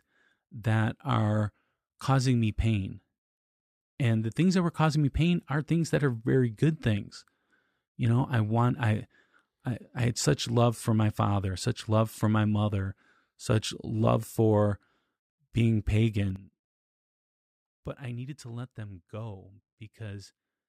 that are causing me pain. And the things that were causing me pain are things that are very good things. You know, I want, I, I, I had such love for my father, such love for my mother, such love for being pagan. But I needed to let them go because